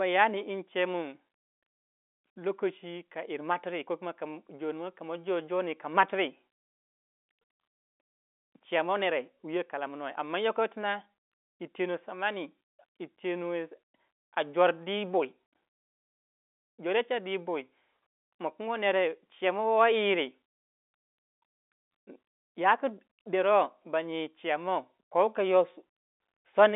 ka yir matri jondi mai kama jo jondi ka matri. chiay mor nere wiyo kalamnoi amma yoko yi tendo jor di yi bui. jor ya cha di yi bui ma kingo ner chiya mo wei yiri. yaku dero ba nyi chiyamor ko ko yo soni